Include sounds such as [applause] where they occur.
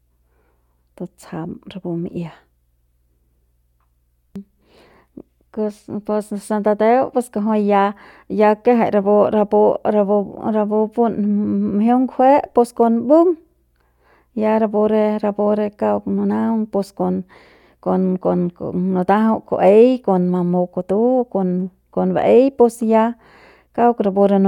tutsjam rapu mi'ia pus [unintelligible] pus se ndateu pus kujui ya ya kiajai rapu rapu rapu pun [hesitation] mjiun ngjue pus kon mbung ya rapu re rapu rapu re kauk nunaung pus kon kon kon nutajau ku'uei kon mamu kutu kon kon baei pus ya kauk rapu re